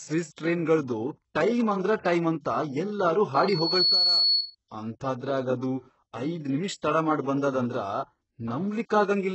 Swiss ಟ್ರೇನ್ಗಳ್ದು time ಅಂದ್ರ time ಅಂತ ಯಲ್ಲಾರೂ ಹಾಡಿ ಹೊಗಳ್ತಾರ ಅಂಥಾದ್ರಾಗ್ ಅದು ಐದ್ ನಿಮಿಷ್ ತಡಾಮಾಡ್ ಬಂದದಂದ್ರ ನಂಬ್ಲಿಕ್ಕಾಗಂಗಿಲ್ಲ.